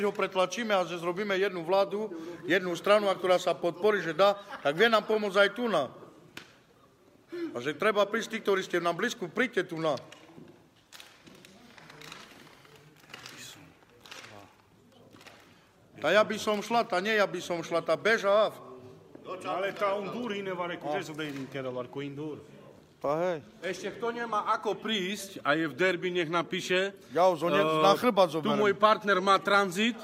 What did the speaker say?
ho pretlačíme a že zrobíme jednu vládu, jednu stranu, a ktorá sa podporí, že dá, tak vie nám pomôcť aj tu na. A že treba prísť tí, ktorí ste nám blízku, príďte tu na. Tá ja by som šla, tá nie ja by som šla, tá beža. Ale tá on dúr iné vare, kuže sa dejím teda var, indúr. Tá hej. Ešte kto nemá ako prísť a je v derby, nech napíše. Ja už on na chrbát zoberiem. Tu môj partner má tranzit,